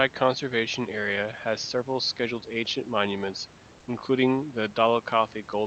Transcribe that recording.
conservation area has several scheduled ancient monuments including the Dolaucothi Gold